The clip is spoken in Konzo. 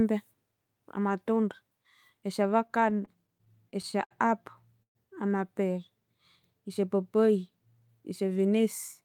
amatunda, esyavakado, esya apple, amapere, esyapapaya, esya venesi,